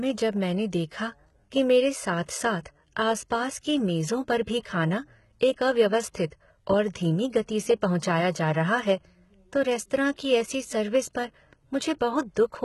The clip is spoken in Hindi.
में जब मैंने देखा कि मेरे साथ साथ आसपास की मेजों पर भी खाना एक अव्यवस्थित और धीमी गति से पहुंचाया जा रहा है तो रेस्तरां की ऐसी सर्विस पर मुझे बहुत दुख